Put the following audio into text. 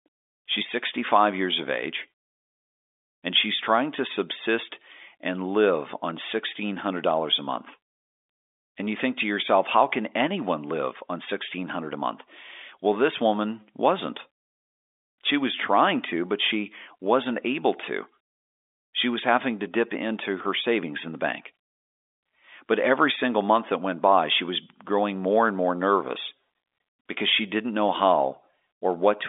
She's 65 years of age and she's trying to subsist and live on $1,600 a month. And you think to yourself, how can anyone live on $1,600 a month? Well, this woman wasn't. She was trying to, but she wasn't able to. She was having to dip into her savings in the bank. But every single month that went by, she was growing more and more nervous because she didn't know how or what to